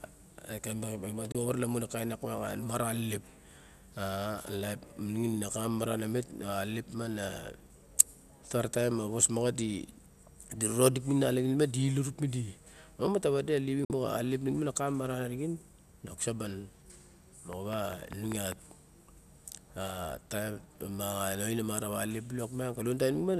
enemon iak miang opa na mara elelep a laip nixun na kamama ran omet, alolep na. Tara taim a vos makat di no dir minin a nalaxin di ile rup me di, or ma ta ade luxing moxa alelep ningin na ka mamaran a rixen lok saban, moxa wa inung iat. A taim moxa ain na